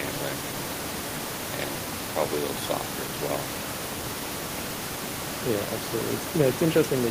handling and and probably a little softer as well. Yeah, absolutely. It's you know it's interesting that